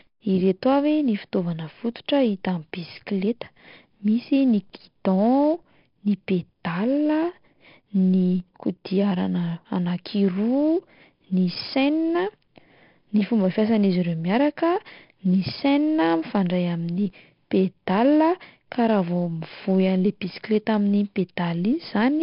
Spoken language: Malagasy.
Ireto avy ny fitaovana fototra hita amin'ny bisikleta: misy ny guidon, ny pédale, ny kodiarana anankiroa, ny chaîne, ny fomba fiasan'izy ireo miaraka: ny chaîne mifandray amin'ny pédale ka raha vao mivoy an'le bisikleta amin'iny pédale iny zany